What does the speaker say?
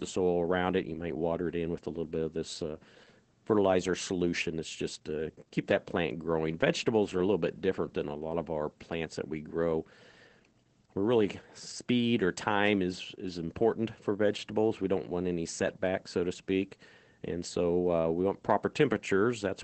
the soil around it, you might water it in with a little bit of this uh, fertilizer solution. It's just to uh, keep that plant growing. Vegetables are a little bit different than a lot of our plants that we grow. We're really speed or time is is important for vegetables. We don't want any setbacks, so to speak. And so uh, we want proper temperatures. That's